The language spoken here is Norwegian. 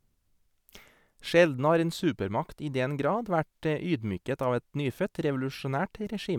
Sjelden har en supermakt i den grad vært ydmyket av et nyfødt, revolusjonært regime.